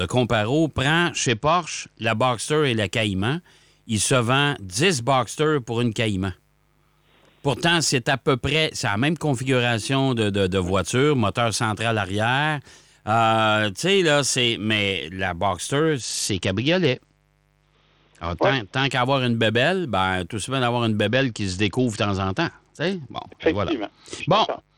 comparo. Prends chez Porsche la Boxster et la Cayman il se vend 10 Boxster pour une Cayman. Pourtant, c'est à peu près, c'est la même configuration de, voiture, moteur central arrière. Euh, tu sais, là, c'est. Mais la Boxster, c'est cabriolet. tant, qu'avoir une bébelle, ben, tout simplement d'avoir une bébelle qui se découvre de temps en temps. Tu sais? Bon, ben, voilà. Bon,